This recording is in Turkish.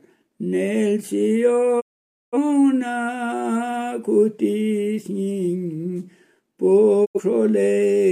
nelsiona kutisning pokrole